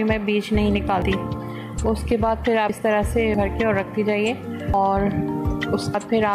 मैं बीज नहीं निकालती उसके बाद फिर आप इस तरह से भर के और रखती जाइए और उसके बाद फिर